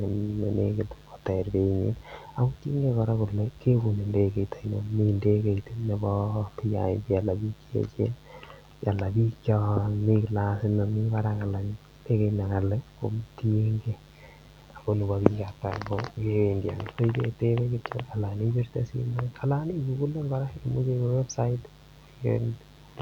newendi emet ne negit koter beinyin ako tienge kole ibune Ndegeit ainon miten Ndegeit nebo vip anan bik Che echen anan bik chon miten kilasit nemi barak anan tuguk Che ghali kotienge kole bo bik Ata ako kewendi ano ibetebe Kityo anan ibirte simoit anan iwe Kityo website